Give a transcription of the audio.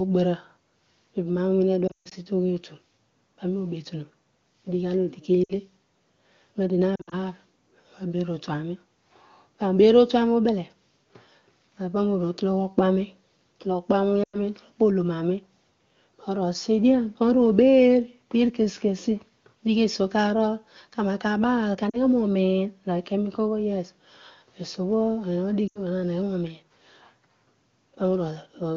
obara ibana wony obho tedua tesitughabho etu odighi edian eedi kele adio mabaal parol obeer otuani aani ubeer otuani obele pani oru otologh okpani nadkpo tolonari oruosa edian oruo beer kesikesi odigh esiobho karool kabaal kaneghe nomin molo esiobho arol nadighi obho na neghe nomin paro oru